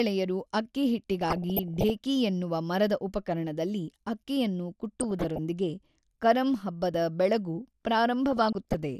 ಹೆಂಗಳೆಯರು ಅಕ್ಕಿ ಹಿಟ್ಟಿಗಾಗಿ ಢೇಕಿ ಎನ್ನುವ ಮರದ ಉಪಕರಣದಲ್ಲಿ ಅಕ್ಕಿಯನ್ನು ಕುಟ್ಟುವುದರೊಂದಿಗೆ ಕರಮ್ ಹಬ್ಬದ ಬೆಳಗು ಪ್ರಾರಂಭವಾಗುತ್ತದೆ.